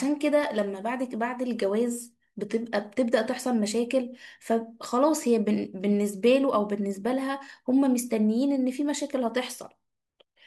كده لما بعد بعد الجواز بتبقى بتبدأ تحصل مشاكل فخلاص هي بن- بالنسبة له أو بالنسبة لها هم مستنيين إن في مشاكل هتحصل